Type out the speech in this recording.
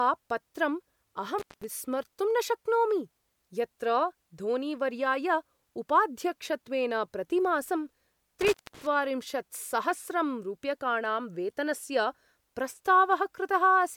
पत्रं अहं विस्मर्तुं न शक्नोमि, यत्र धोनीवर्याय उपाध्यक्षत्वेन प्रतिमासं त्रिचत्वारिंशत्सहस्रं रूप्यकाणां वेतनस्य प्रस्तावः कृतः आसीत्।